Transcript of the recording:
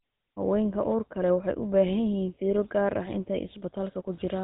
Haweenka uurka leh waxay u baahan yihiin fiiro gaar ah inta ay isbitaalka ku jiraan.